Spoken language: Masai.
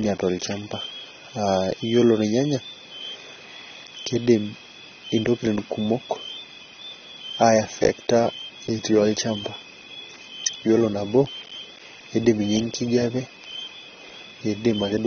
tolchampa .Yiolo irnyanya ,keidim ntokiting kumok aiafector etii olchampa ,yiolo nabo keidim ninye enkijepe ,keidim ake